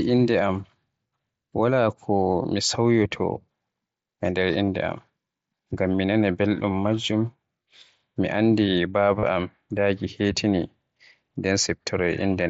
innde am, wala ko mi sauyo to e nder innde am, ngam mi nana belɗum majjum. Mi anndi baaba am daki hetini nden siftoroy inde